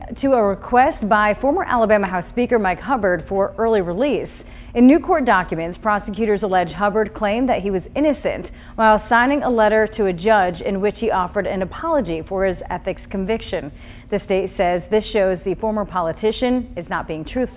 to a request by former Alabama House Speaker Mike Hubbard for early release. In new court documents, prosecutors allege Hubbard claimed that he was innocent while signing a letter to a judge in which he offered an apology for his ethics conviction. The state says this shows the former politician is not being truthful.